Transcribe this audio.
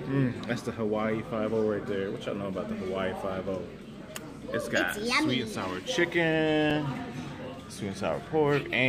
Mm, that's the Hawaii 50 right there. What y'all know about the Hawaii 50? It's got it's sweet and sour chicken, sweet and sour pork,